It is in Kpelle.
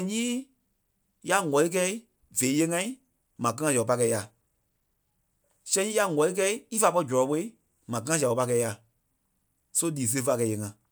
nyíi ya ŋ̀wɛli kɛ̂i vé íyee ŋái maa kili ŋa sîa ɓé pâi kɛ̂i ya. sɛŋ nyíi ya ŋ̀wɛli kɛ̂i ífa pɔ̂ri zɔlɔ ɓôi maa kili ŋa sîa ɓé pâi kɛ̂i ya, so lii sêe fé pâi kɛ̂i íyee ŋa.